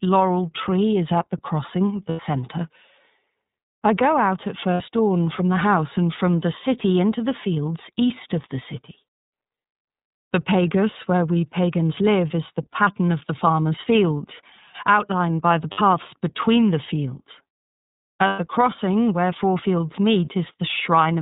laurel tree is at the crossing, the centre. I go out at first dawn from the house and from the city into the fields east of the city. The pagus where we pagans live is the pattern of the farmer's fields, outlined by the paths between the fields. At the crossing where four fields meet is the shrine